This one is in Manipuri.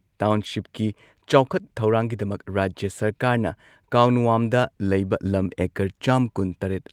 ꯇꯥꯎꯟꯁꯤꯞꯀꯤ ꯆꯥꯎꯈꯠ ꯊꯧꯔꯥꯡꯒꯤꯗꯃꯛ ꯔꯥꯖ꯭ꯌ ꯁꯔꯀꯥꯔꯅ ꯀꯥꯎꯟꯋꯥꯝꯗ ꯂꯩꯕ ꯂꯝ ꯑꯦꯀꯔ ꯆꯥꯝ ꯀꯨꯟ ꯇꯔꯦꯠ